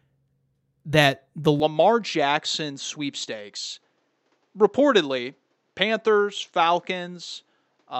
that the Lamar Jackson sweepstakes reportedly Panthers, Falcons,